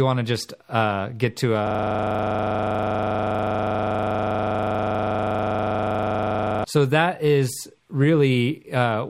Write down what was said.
want to just uh, get to a, so that is really uh,